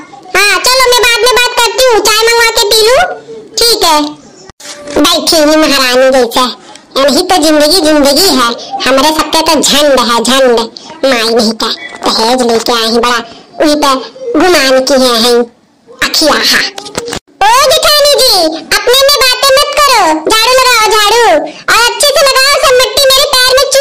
हाँ चलो मैं बाद में बात करती हूँ चाय मंगवा के पी लूँ ठीक है बैठी ही महारानी जैसे नहीं तो जिंदगी जिंदगी है हमारे सबके तो झंड है झंड माई नहीं के दहेज लेके आए हैं बड़ा वही पे गुमान की है हैं अखिया हा ओ जेठानी जी अपने में बातें मत करो झाड़ू लगाओ झाड़ू और अच्छे से लगाओ सब मिट्टी मेरे पैर में